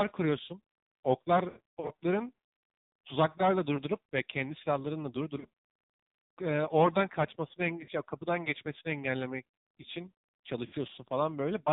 kuruyorsun. Oklar, orkların tuzaklarla durdurup ve kendi silahlarınla durdurup e, oradan kaçmasını, enge- şey, kapıdan geçmesini engellemek için çalışıyorsun falan böyle.